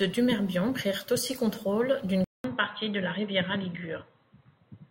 de Dumerbion prirent aussi contrôle d'une grande partie de la Riviera ligure.